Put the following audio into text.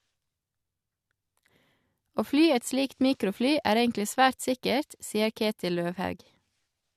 - Å fly et slikt mikrofly er egentlig svært sikkert, sier Ketil Løvhaug.